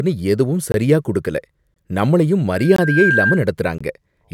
எதுவும் சரியா குடுக்கல, நம்மளையும் மரியாதையே இல்லாம நடத்துறாங்க.